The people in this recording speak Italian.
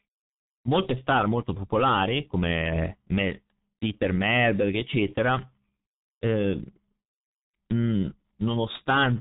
Molte star molto popolari, come Mel, Peter Melberg, eccetera, eh, mh, mm, nonostante